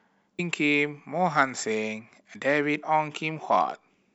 Bee Khim Mohan Singh David Ong Kim Huat